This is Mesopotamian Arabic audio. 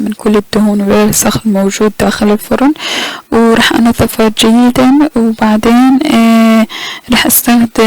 من كل الدهون و الوسخ الموجود داخل الفرن و راح انضفه جيدا و بعدين اي راح استخدم